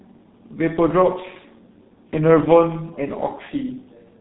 Vapodrops Enervon and Oxy